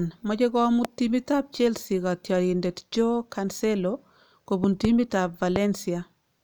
mache komuut timit ab Chelesea katyarindet Jaoe Cancelo kobun timit ab Valencia